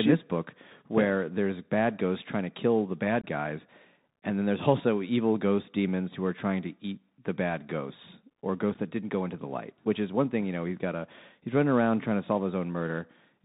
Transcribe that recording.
in is- this book, where there's bad ghosts trying to kill the bad guys, and then there's also evil ghost demons who are trying to eat the bad ghosts or ghosts that didn't go into the light. Which is one thing, you know. He's got a he's running around trying to solve his own murder